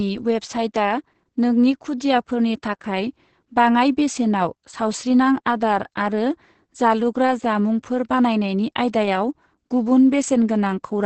वेबसाइटा नोंनि खुदियाफोरनि थाखाय बाङाय बेसेनाव सावस्रिनां आदार आरो जालुग्रा जामुंफोर बानायनायनि आयदायाव गुबुन बेसेन गोनां